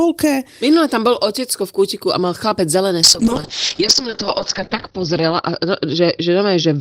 škôlke. Minule tam bol otecko v kútiku a mal chlapec zelené sople. No. Ja som na toho ocka tak pozrela, a, že, že, že